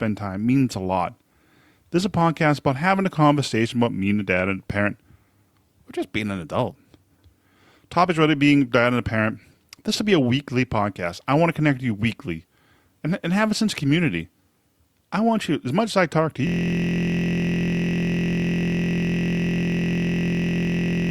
spend time means a lot. This is a podcast about having a conversation about being a dad and a parent, or just being an adult. Topics related to being dad and a parent. This will be a weekly podcast. I want to connect you weekly and, and have a sense of community. I want you, as much as I talk to